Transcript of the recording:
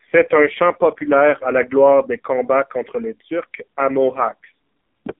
C'est un chant populaire à la gloire des combats contre les Turcs à Mohacs.